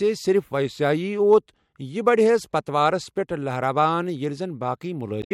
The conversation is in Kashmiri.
صرف وائسرایی یوت یہِ بڈِہیٚس پتوارس پیٹھ لہراوان، ییلہِ زن باقٕی مُلٲزم